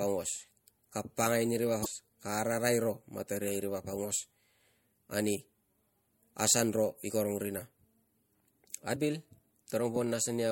aungos ka pakangai ni ri vap aungos, ka ararai ro mataria i ri vap aungos ani asan ro i karong rina. Aduk bil tarong po nas ani